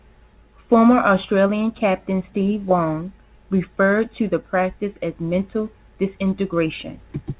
Former Australian captain Steve Waugh referred to the practice as 'mental disintegration'.